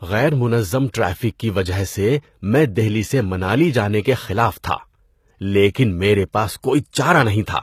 غیر منظم ٹریفک کی وجہ سے میں دہلی سے منالی جانے کے خلاف تھا، لیکن میرے پاس کوئی چارہ نہیں تھا۔